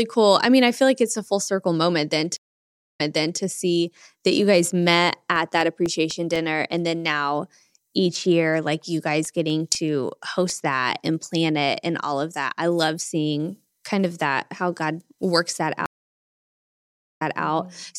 cool. I mean, I feel like it's a full circle moment then to see that you guys met at that appreciation dinner and then now each year like you guys getting to host that and plan it and all of that. I love seeing kind of that how God works that out. Mm-hmm.